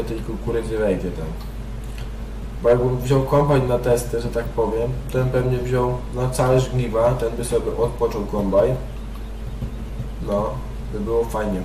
tej kukurydzy wejdzie tam. Bo jakbym wziął kombajn na testy, że tak powiem, ten pewnie wziął na no, całe żniwa, ten by sobie odpoczął kombajn. No, by było fajnie.